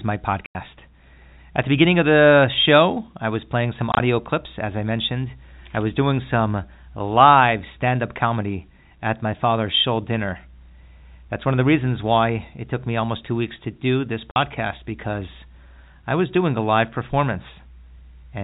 my podcast. At the beginning of the show, I was playing some audio clips, as I mentioned. I was doing some live stand up comedy at my father's shul dinner. That's one of the reasons why it took me almost two weeks to do this podcast because I was doing a live performance.